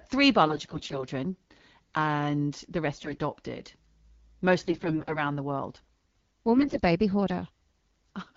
three biological children, and the rest are adopted, mostly from around the world. Woman's a baby hoarder.